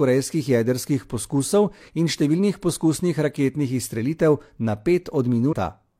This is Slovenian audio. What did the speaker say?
severnokorejskih jedrskih poskusov in številnih poskusnih raketnih izstrelitev napet od minulega leta.